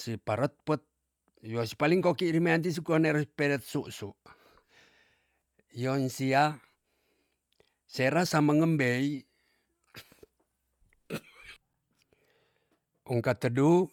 si paret pet yoa si paling koki rimean ti si koa nera si peret susu yon sia sera sa mengembei ung katedu